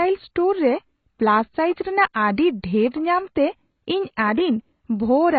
store ᱨᱮ plus size ᱨᱮᱱᱟᱜ ᱟᱹᱰᱤ ᱰᱷᱮᱨ ᱧᱟᱢᱛᱮ ᱤᱧ ᱟᱹᱰᱤᱧ ᱵᱷᱳᱨ